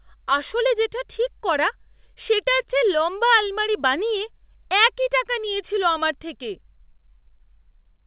আসলে যেটা ঠিক করা সেটার চেয়ে লম্বা আলমারি বানিয়ে একই টাকা নিয়েছিল আমার থেকে!